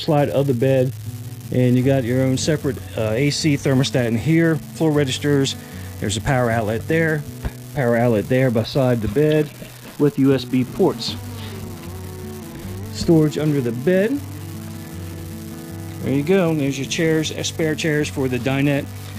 slide of the bed. And you got your own separate uh, AC thermostat in here, floor registers, there's a power outlet there, power outlet there beside the bed with USB ports. Storage under the bed. There you go. There's your chairs, uh, spare chairs for the dinette.